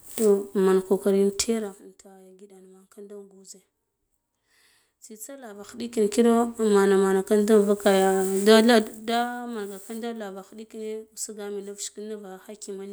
toh man kokari tera inta giɗena men kinda in gwuze tsitsa lavan khidkino mana mana kinde vuka ya da manga ka lara khiɗi kine usugame nut shik nuv hakiminda